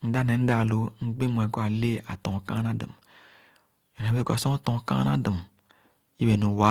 Mda ne mda-loo mgbi mue kɔr ā lēē ā tɔn kāānà dum, nyorne bee kor sor ō ton kāānà dum, yibe nu